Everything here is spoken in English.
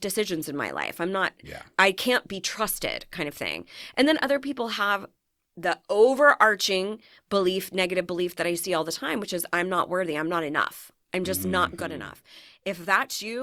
decisions in my life i'm not yeah. i can't be trusted kind of thing and then other people have the overarching belief negative belief that i see all the time which is i'm not worthy i'm not enough i'm just mm-hmm. not good mm-hmm. enough if that's you